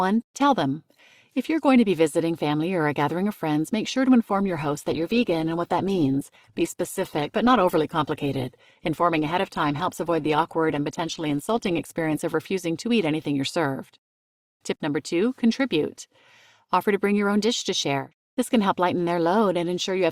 one tell them. If you're going to be visiting family or a gathering of friends, make sure to inform your host that you're vegan and what that means. Be specific, but not overly complicated. Informing ahead of time helps avoid the awkward and potentially insulting experience of refusing to eat anything you're served. Tip number two contribute. Offer to bring your own dish to share. This can help lighten their load and ensure you have